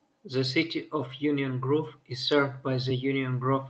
The City of Union Grove is served by the Union Grove